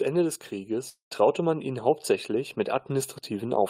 Ende des Krieges betraute man ihn hauptsächlich mit administrativen